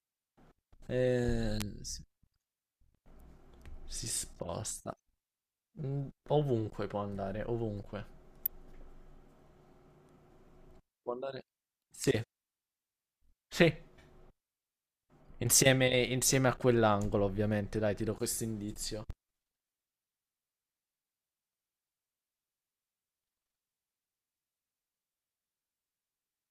Eh, si, si sposta. Mm, Ovunque può andare, ovunque. Può andare. Sì, sì. Insieme, insieme a quell'angolo, ovviamente. Dai, ti do questo indizio.